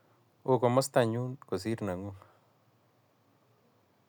Oo komostangun kosir nanyu